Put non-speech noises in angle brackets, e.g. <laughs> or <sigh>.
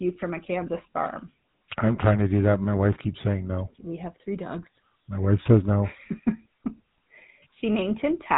from a Kansas farm. I'm trying to do that. My wife keeps saying no. We have three dogs. My wife says no. <laughs> she named him